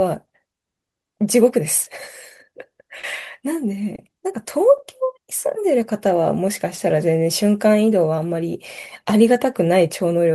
は地獄です。なんで、なんか東京に住んでる方はもしかしたら全然瞬間移動はあんまりありがたくない超能